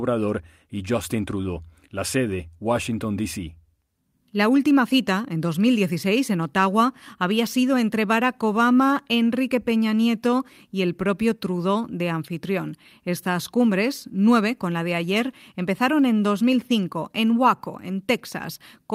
Obrador y Justin Trudeau. La sede, Washington, D.C. La última cita, en 2016, en Ottawa, había sido entre Barack Obama, Enrique Peña Nieto y el propio Trudeau de anfitrión. Estas cumbres, nueve con la de ayer, empezaron en 2005 en Waco, en Texas,